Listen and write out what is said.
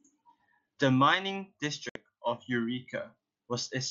The Mining District of Eureka was